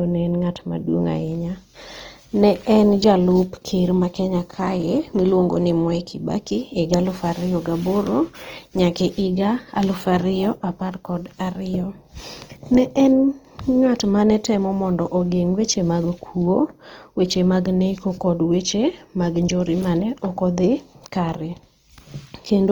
ne en ng'at maduong' ahinya, ne en jalup ker ma Kenya kae milungo ni Mwai Kibaki e higa alufu ariyo gi aboro nyaka e higa alufu ariyo apar kod ariyo. Ne en ng'at manetemo mondo ogeng' weche mag kuo, weche mag neko kod weche mag njore mane ok odhi kare. Kendo